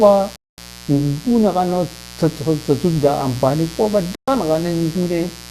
koɓa ina ha tsa tsuda ampani koɓa dahanhane dune